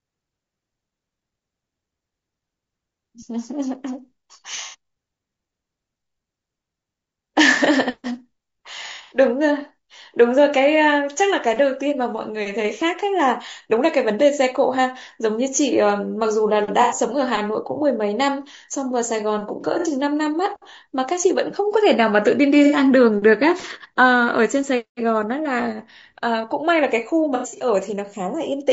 Đúng rồi. Đúng rồi cái à, chắc là cái đầu tiên mà mọi người thấy khác ấy là đúng là cái vấn đề xe cộ ha. Giống như chị ờ, mặc dù là đã sống ở Hà Nội cũng mười mấy năm, xong vào Sài Gòn cũng cỡ chừng 5 năm á mà các chị vẫn không có thể nào mà tự tin đi sang đường được á. Ờ, ở trên Sài Gòn đó là ờ, cũng may là cái khu mà chị ở thì nó khá là yên